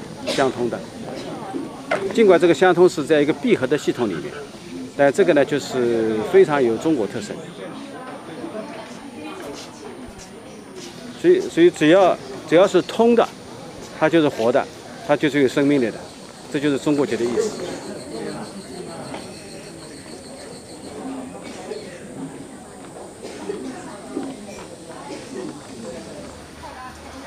相通的。尽管这个相通是在一个闭合的系统里面，但这个呢就是非常有中国特色。所以，所以只要只要是通的，它就是活的，它就是有生命力的。这就是中国结的意思。